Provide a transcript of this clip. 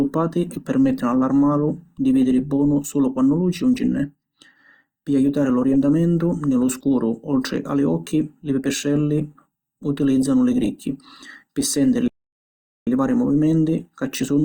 sviluppati e permèttinu a l’armalu di vìdiri bonu sulu quannu luci ‘un ci nn’è. Pi ajutari l’orientamentu nni lu scuru oltri a li occhi, li pipistrelli utilìzzanu li gricchi pi sèntiri li vari movimenti ca ci sunnu